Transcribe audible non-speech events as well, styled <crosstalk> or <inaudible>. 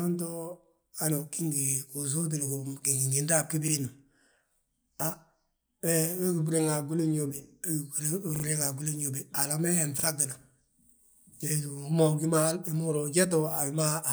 unto hanu ugí ngi gisóotili gingíta a bgí biindi ma. Ha be gí briŋ a gwili gñóbe, we gí briŋe a gwili gñóbe, Haala ma hi nŧagdina, <unintelligible> wi ma ungí mo hal, wi ma húra ujetu, a wi ma